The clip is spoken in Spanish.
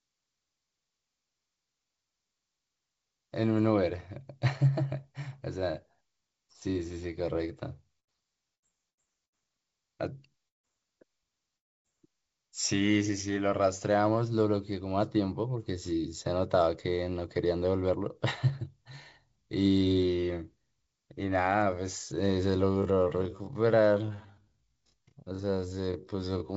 En un Uber. O sea, sí, sí, sí, correcto. Ah, Sí, sí, sí, lo rastreamos, lo bloqueé como a tiempo porque sí se notaba que no querían devolverlo. Y, y nada, pues eh, se logró recuperar. O sea, se puso